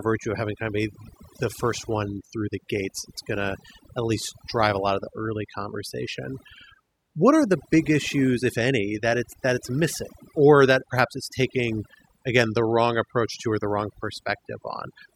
virtue of having kind of a the first one through the gates, it's going to at least drive a lot of the early conversation. What are the big issues, if any, that it's that it's missing, or that perhaps it's taking again the wrong approach to or the wrong perspective on